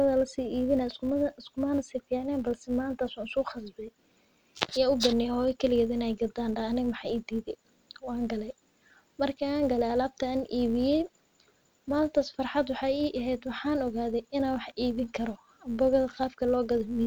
uso qasde in hooyo kaliged gado aniga maxaa ididhi wan gale marki an gale alabta an ibiye malintas farxad maxee I ahate farxad in aa wax ibin karo anbogada qabka logadho